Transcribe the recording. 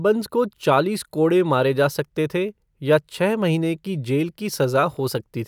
Gibbons को चालीस कोड़े मारे जा सकते थे या छः महीने की जेल की सजा हो सकती